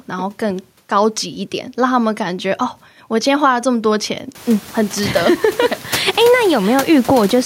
然后更高级一点，让他们感觉哦，我今天花了这么多钱，嗯，很值得。哎，那有没有遇过就